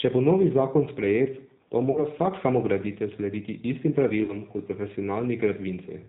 Če bo novi zakon sprejet, pa bo moral vsak samograditelj slediti istim pravilom kot profesionalni gradbinci.